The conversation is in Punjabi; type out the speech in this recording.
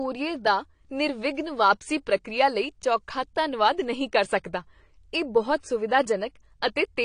ਕੋਰੀਅਰ ਦਾ ਨਿਰਵਿਘਨ ਵਾਪਸੀ ਪ੍ਰਕਿਰਿਆ ਲਈ ਚੋਖਾ ਧੰਨਵਾਦ ਨਹੀਂ ਕਰ ਸਕਦਾ, ਇਹ ਬਹੁਤ ਸੁਵਿਧਾਜਨਕ ਅਤੇ